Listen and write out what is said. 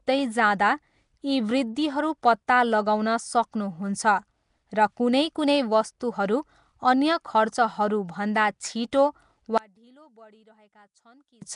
बित्दै जाँदा यी वृद्धिहरू पत्ता लगाउन सक्नुहुन्छ र कुनै कुनै वस्तुहरू अन्य खर्चहरूभन्दा छिटो वा ढिलो बढिरहेका छन् कि